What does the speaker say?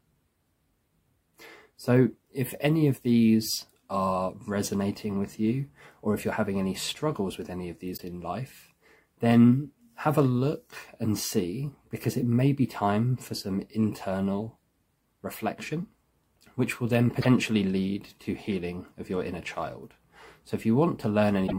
So, if any of these are resonating with you, or if you're having any struggles with any of these in life, then have a look and see because it may be time for some internal reflection, which will then potentially lead to healing of your inner child. So if you want to learn